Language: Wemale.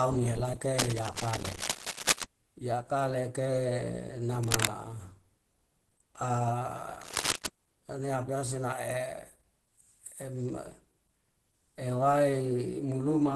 nialke iakale, iakake kenama neapease na ewai mulumaho